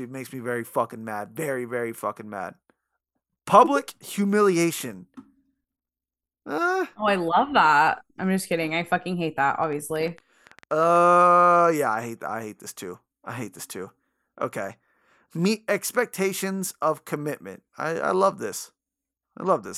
makes me very fucking mad. Very, very fucking mad. Public humiliation. Uh, oh, I love that. I'm just kidding. I fucking hate that, obviously. Uh, yeah, I hate. that. I hate this too. I hate this too. Okay, meet expectations of commitment. I I love this. I love this.